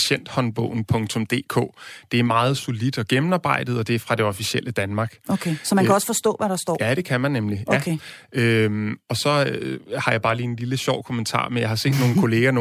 patienthåndbogen.dk. Det er meget solidt og gennemarbejdet, og det er fra det officielle Danmark. Okay, så man kan øh, også forstå, hvad der står? Ja, det kan man nemlig. Okay. Ja. Øh, og så øh, har jeg bare lige en lille sjov kommentar, men jeg har set nogle kolleger, kolleger